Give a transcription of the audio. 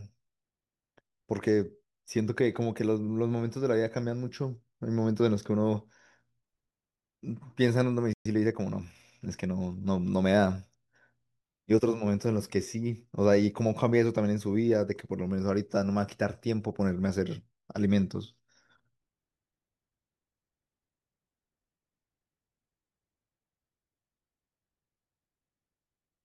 Porque siento que como que los, los momentos de la vida cambian mucho. Hay momentos en los que uno piensa en un domicilio y dice como no. Es que no, no, no me da. Y otros momentos en los que sí, o sea, y cómo cambia eso también en su vida, de que por lo menos ahorita no me va a quitar tiempo ponerme a hacer alimentos.